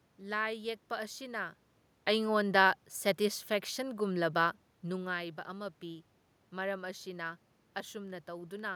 ꯂꯥꯏ ꯌꯦꯛꯄ ꯑꯁꯤꯅ ꯑꯩꯉꯣꯟꯗ ꯁꯦꯇꯤꯁꯐꯦꯛꯁꯟꯒꯨꯝꯂꯕ ꯅꯨꯉꯥꯏꯕ ꯑꯃ ꯄꯤ, ꯃꯔꯝ ꯑꯁꯤꯅ ꯑꯁꯨꯝꯅ ꯇꯧꯗꯨꯅ